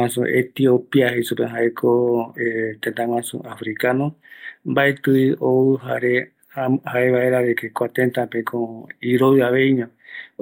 guaju Etiopia jei supeva, jaeko tëtä guaju Africano, mbatï ou jare jae vaera de que kua tëtäpeko iroïaveiño,